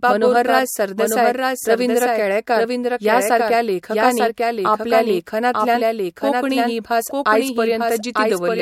बोरकार, मनोहरराय सरदेसाय, रविंद्र केळेकार ह्या सारक्या लेखकांनी आपल्या लेखनांतल्यान कोंकणी ही भास आयज